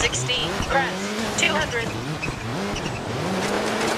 60, crest 200,